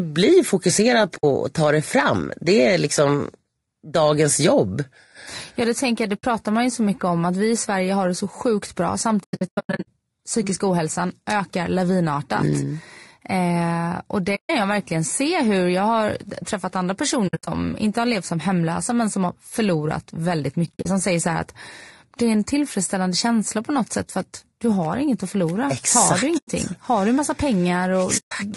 mm. blir fokuserad på att ta dig fram. Det är liksom dagens jobb. Ja det tänker jag, det pratar man ju så mycket om att vi i Sverige har det så sjukt bra samtidigt som den psykiska ohälsan ökar lavinartat. Mm. Eh, och det kan jag verkligen se hur jag har träffat andra personer som inte har levt som hemlösa men som har förlorat väldigt mycket som säger så här att det är en tillfredsställande känsla på något sätt för att du har inget att förlora. Exakt. Har du ingenting, har du massa pengar och Exakt.